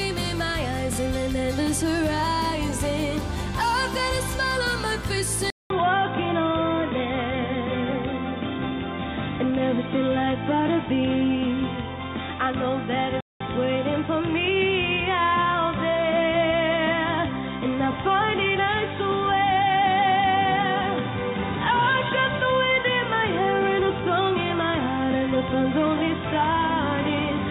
gleam in my eyes and an endless horizon. I've got a smile on my face and I'm walking on it. And everything life ought to be. I know that it's waiting for me out there, and I find it swear. I have got the wind in my hair and a song in my heart, and the fun's only starting.